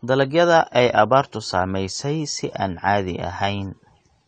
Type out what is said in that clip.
Dalagyada ay abaartu saamaysay si aan caadi ahayn.